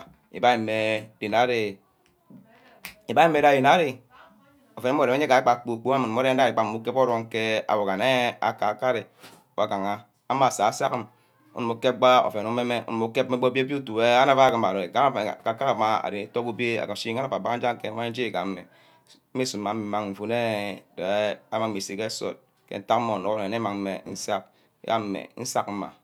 igbame aren arí ígbamme aren arí oven ígaha kpor kpork jukep odume mme awo nne akaka ami wor agama ame asasor amí umu kep bar oven mme obíaí obai utu abare auāí arume mme akaka to obear ashi wani anu ava gangha nje ka ame mmuse mma afune ja arrí mma ame îsa ke sort ken íntack mme ínsay ari. nisack